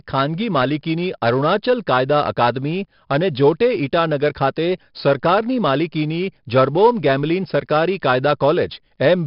ખાનગી માલિકીની અરુણાચલ કાયદા અકાદમી અને જોટે, ઇટાનગર ખાતે સરકારની માલિકીની જર્બોમ ગેમલિન સરકારી કાયદા કૉલેજ એમ